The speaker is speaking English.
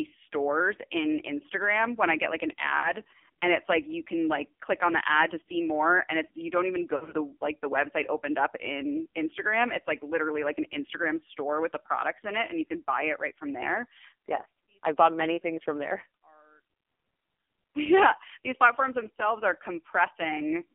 stores in Instagram when I get like an ad and it's like you can like click on the ad to see more and it's you don't even go to the like the website opened up in Instagram. It's like literally like an Instagram store with the products in it and you can buy it right from there. Yes. I bought many things from there. yeah. These platforms themselves are compressing